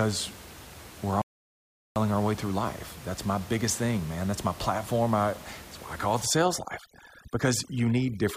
because we're selling our way through life. That's my biggest thing, man. That's my platform. I, that's why I call it the sales life because you need different